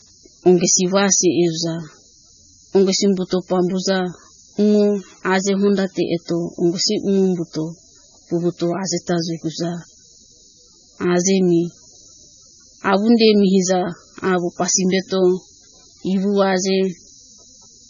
ongesi wasi euja ongesi umbuto pambuza umo aje hondate eto ongesi umo umbuto puwuto ajeta jokusa aje mi awunde mihiza awo pasimbeto ihu aje